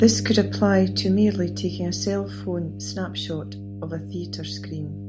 This could apply to merely taking a cell phone snapshot of a theatre screen.